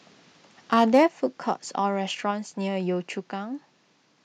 are there food courts or restaurants near Yio Chu Kang